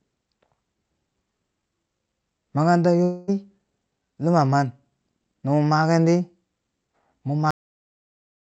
makaranta yori luma man, no mo mani di, mo